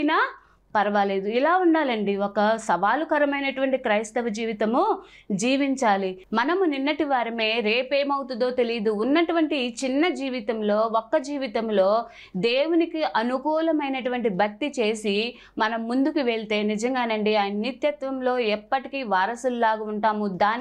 పర్వాలేదు ఇలా ఉండాలండి ఒక సవాలుకరమైనటువంటి క్రైస్తవ జీవితము జీవించాలి మనము నిన్నటి వారమే రేపేమవుతుందో తెలియదు ఉన్నటువంటి చిన్న జీవితంలో ఒక్క జీవితంలో దేవునికి అనుకూలమైనటువంటి భక్తి చేసి మనం ముందుకు వెళ్తే నిజంగానండి ఆ నిత్యత్వంలో ఎప్పటికీ వారసుల్లాగా ఉంటాము దానికి